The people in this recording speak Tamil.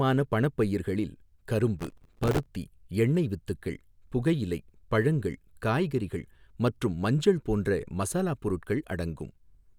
பணப்பயிர்களில் கரும்பு, பருத்தி, எண்ணெய் வித்துக்கள், புகையிலை, பழங்கள், காய்கறிகள் மற்றும் மஞ்சள் போன்ற மசாலாப் பொருட்கள் அடங்கும்.